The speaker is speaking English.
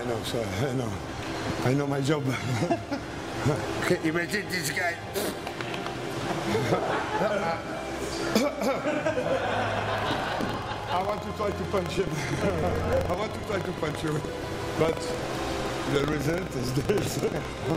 know, sir. I know. I know my job. Can you imagine this guy? I want to try to punch him. I want to try to punch you. But the result is this.